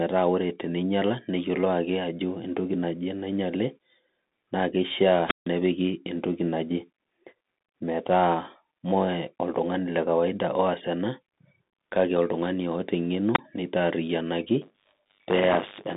ore ake pee einyala niyiolou ajo entoki naje nainyale neishaa nepiki entoki naje metaa mme oltungani le kawaida oas ena kake oltungani oota engeno neitariiyianaki pee eas